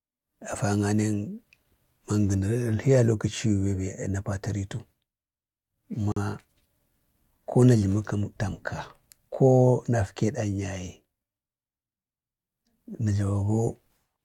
afaŋa ne mangənəri dalhəya lokacəm bambe na patəretu ma ko najləməkəm tam ka ko nakfe ɗan yaye, nəjlawago